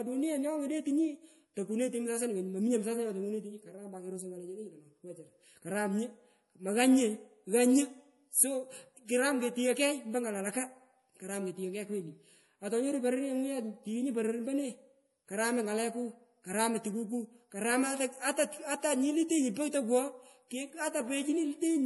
tomodunia nyonetunyi tokunetunyi msasian konyu mominye musasian nyotokunetunyi karam pat kerosoi ngal lo wechara karam nyu maghanye gha nyu so karam ghoi key ompo ngal walaka karam ketighoi kegh kweli atoinguri pororyenyu ye tighunyi poror ompone karamach ngaleku kamach tukuku, karamach ata ata tini lutenyi pogh tokwogho ke atapoghechini lutenyi